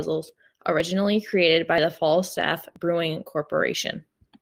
puzzles originally created by the Falstaff Brewing Corporation.